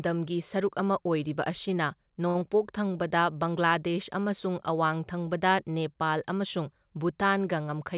ꯂꯝꯗꯝꯒꯤ ꯁꯔꯨꯛ ꯑꯃ ꯑꯣꯏꯔꯤꯕ ꯑꯁꯤꯅ ꯅꯣꯡꯄꯣꯛ ꯊꯪꯕꯗ ꯕꯪꯒ꯭ꯂꯥꯗꯦꯁ ꯑꯃꯁꯨꯡ ꯑꯋꯥꯡ ꯊꯪꯕꯗ ꯅꯦꯄꯥꯜ ꯑꯃꯁꯨꯡ ꯚꯨꯇꯥꯟꯒ ꯉꯝꯈꯩ